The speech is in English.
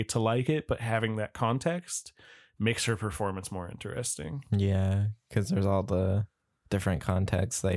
to like it, but having that context makes her performance more interesting. Yeah, because there's all the different contexts they